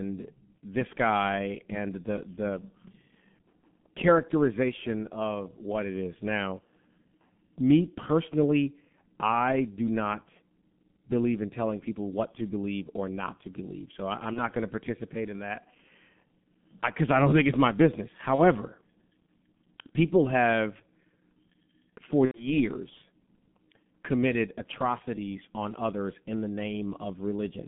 this guy and the the characterization of what it is. Now, me personally, I do not believe in telling people what to believe or not to believe. So I, am not going to participate in that because I, I don't think it's my business. However, people have for years committed atrocities on others in the name of religion.